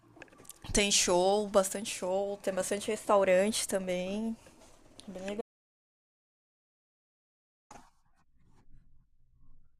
Tem show, bastante show. Tem bastante restaurante também. Bem legal.